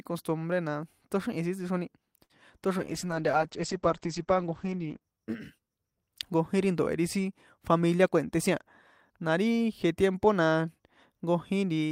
costubre na tóxrihin sin tsixroni tsoxrihi sin na ntaha chꞌe sin participar nkojin nti nkojin ri ndoe ri sin familia kue̱nté sin a na ri iji tiempo na nkojin nti